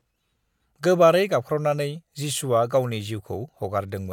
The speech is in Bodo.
"गोबारै गाबख्रावनानै, जिसुआ गावनि जिउखौ हगारदोंमोन"